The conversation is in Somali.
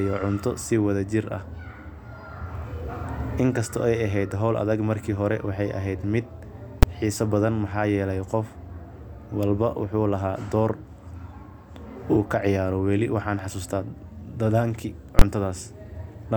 kariyo